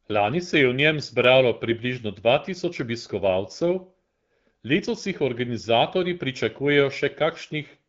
Lani se je v njem zbralo približno dva tisoč obiskovalcev, letos jih organizatorji pričakujejo še kakšnih